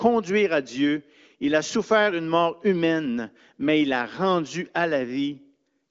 conduire à Dieu. Il a souffert une mort humaine, mais il a rendu à la vie,